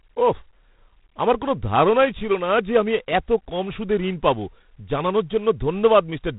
ওঃ! আমার কোনও ধারণাই ছিল না যে আমি এত কম সুদে ঋণ পাব। জানানোর জন্য ধন্যবাদ, মিঃ